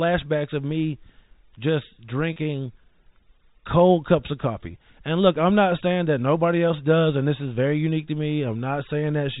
flashbacks of me just drinking cold cups of coffee. And look, I'm not saying that nobody else does, and this is very unique to me. I'm not saying that